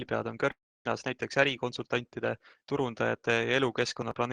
hallpead on hinnas näiteks ärikonsultantide, turundajate ja elukeskkonna